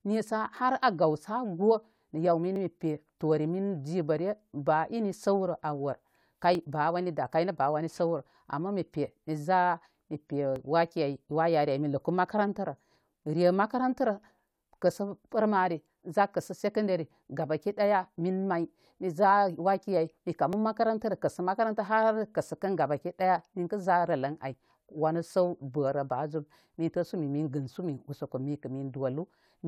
Ni sə har a gaw sə a go nə yaw mini mi pe tore mini jibare ba ini səwrə a wər kay ba wani da kay nə ba wani səwrə ama mi pe mi za' mi pe wa ki wa yari ay mi ləkur makantarə. Re makantarə, kəsə parmari za kəsə sekəndari gabaki ɗaya min may miza waki ay mi kamu makəntərə kəsə makaranta hala kəsə kə gabaki ɗaya ninkə za rələ an ay wanə səw bərə ba zum mitəsu min min gənsu usoko mikə min dolu